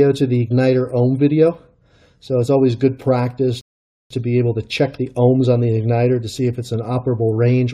to the igniter ohm video. So it's always good practice to be able to check the ohms on the igniter to see if it's an operable range